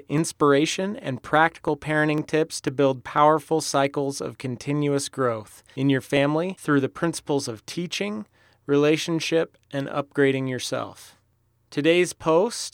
inspiration and practical parenting tips to build powerful cycles of continuous growth in your family through the principles of teaching, relationship, and upgrading yourself. Today's post